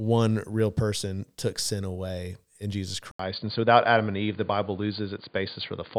one real person took sin away in Jesus Christ. And so, without Adam and Eve, the Bible loses its basis for the